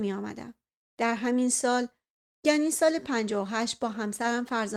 می آمدم. در همین سال یعنی سال 58 با همسرم فرزانه